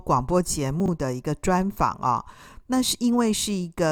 广播节目的一个专访啊，那是因为是一个